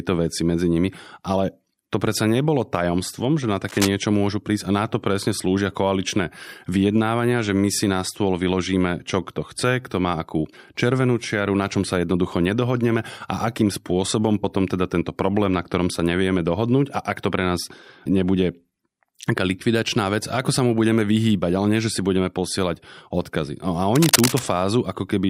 veci medzi nimi, ale to predsa nebolo tajomstvom, že na také niečo môžu prísť a na to presne slúžia koaličné vyjednávania, že my si na stôl vyložíme, čo kto chce, kto má akú červenú čiaru, na čom sa jednoducho nedohodneme a akým spôsobom potom teda tento problém, na ktorom sa nevieme dohodnúť a ak to pre nás nebude nejaká likvidačná vec a ako sa mu budeme vyhýbať, ale nie, že si budeme posielať odkazy. No a oni túto fázu ako keby